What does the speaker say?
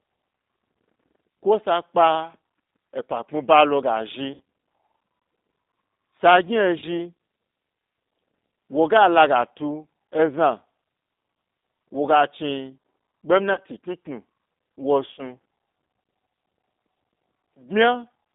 ko sa kpa epa kpmi ba ko gazhi, sa gni'ozhi woga laga tu ezna woga chni gbemnati tnu tnu wo snu, ɓmya